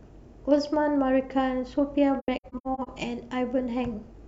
Osman Merican Sophia Blackmore and Ivan Heng